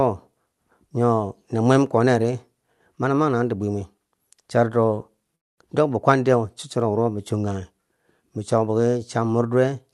wuro nyo na mwen koniyeri mani ma nanghenti bwimwi, charito dok bikwantiye cho churo wo bi chonganghi bo tok biki cham, murduwe